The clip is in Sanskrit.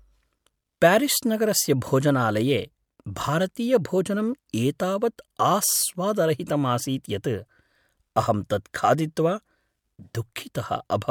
प्यारिस्नगरस्य भोजनालये भारतीयभोजनम् एतावत् आस्वादरहितम् आसीत् यत् अहं तत् खादित्वा दुःखितः